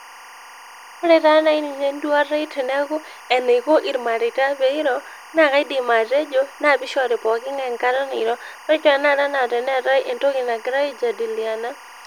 ore taa naiyi nye enduata aii teneyaku enaiko irmareita teneiro naa kaidim atejo naa piishori pookin enkata nairo ore tanakata anaa teneatae entoki nagirrai ai jadiliana